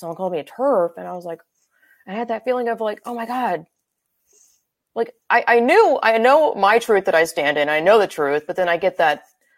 someone called me a TERF, and I was like, I had that feeling of like, oh my God. Like I, I knew I know my truth that I stand in. I know the truth, but then I get that